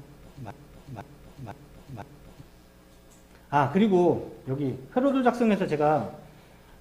아 그리고 여기 회로도 작성해서 제가